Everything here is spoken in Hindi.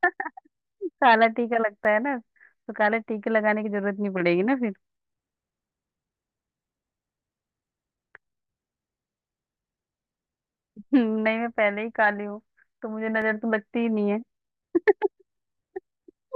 काला टीका लगता है ना तो काला टीके लगाने की जरूरत नहीं पड़ेगी ना फिर हम्म, नहीं मैं पहले ही काली हूँ तो मुझे नजर तो लगती ही नहीं है